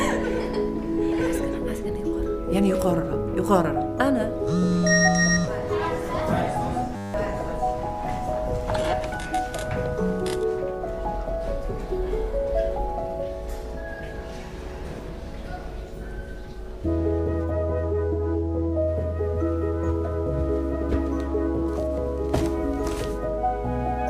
yana yuqoriroq yuqoriroq ana